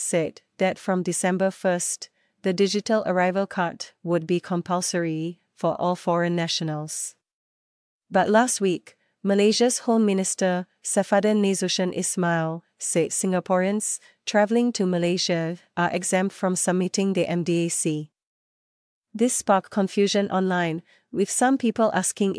said that from December 1 the digital arrival card would be compulsory for all foreign nationals. But last week, Malaysia's Home Minister, Saifuddin Nasution Ismail, said Singaporeans travelling to Malaysia are exempt from submitting the MDAC. This sparked confusion online, with some people asking